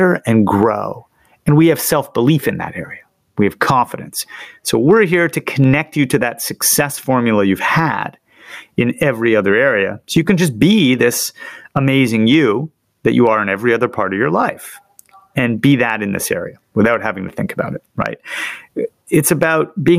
better and grow. And we have self belief in that area, we have confidence. So we're here to connect you to that success formula you've had in every other area. So you can just be this amazing you that you are in every other part of your life and be that in this area without having to think about it, right? It's about being